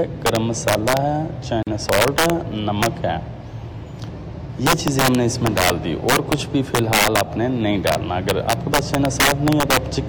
गरम मसाला है China salt है नमक है ये चीज़ें हमने इसमें डाल दी और कुछ भी फ़िलहाल आपने नहीं डालना अगर आपके पास चाइना साल्ट नहीं है तो आप चिकन